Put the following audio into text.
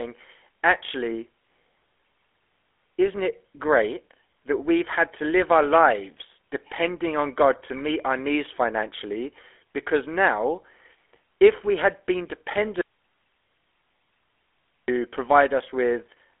actually, isn't it great that we've had to live our lives depending on God to meet our needs financially? Because now, if we had been dependent to provide us with